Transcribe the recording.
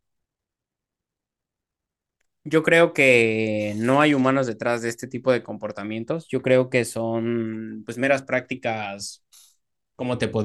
yo creo que no hay humanos detrás de este tipo de comportamientos. Yo creo que son pues meras prácticas, ¿cómo te